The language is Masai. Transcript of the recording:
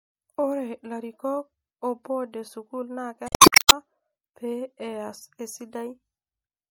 Ore ilarikok o board e school naa kenare neibung'a pee easi esidai.